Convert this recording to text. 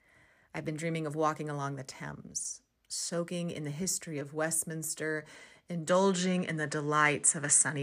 I've been dreaming of walking along the Thames, soaking in the history of Westminster, indulging in the delights of a sunny